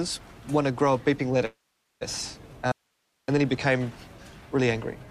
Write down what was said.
want to grow a beeping lettuce? Um, and then he became really angry.